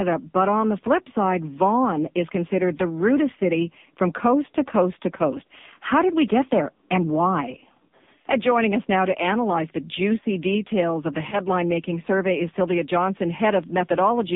But on the flip side, Vaughan is considered the rudest city from coast to coast to coast. How did we get there and why? And joining us now to analyze the juicy details of the headline making survey is Sylvia Johnson, head of methodology